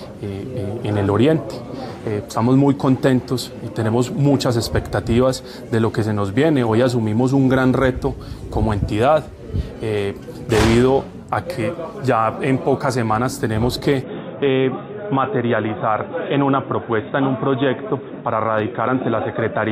eh, en el oriente. estamos muy contentos y tenemos muchas expectativas de lo que se nos viene. Hoy asumimos un gran reto como entidad debido debido a que ya en pocas semanas tenemos que eh, materializar en una propuesta, en un proyecto para radicar ante la Secretaría